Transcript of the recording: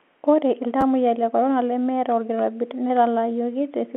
Ore iltamoyiak le korona lemeeeta olkirobi netalaayioki te